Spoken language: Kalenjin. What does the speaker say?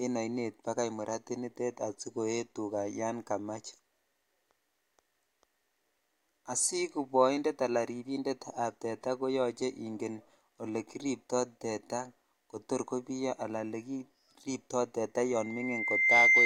en ainet bakai murati nitet sikoe tukaa yan kamach (puse)boinded ala ribinded ab tetaa koyuche ingen ole kiripto tetaa kotor kobiyo ala olekiripto tetaa yan minge kota